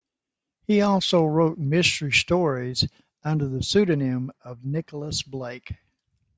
He also wrote mystery stories under the pseudonym of Nicholas Blake.